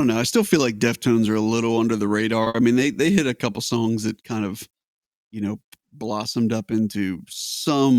don't know. I still feel like Deftones are a little under the radar. I mean, they they hit a couple songs that kind of you know blossomed up into some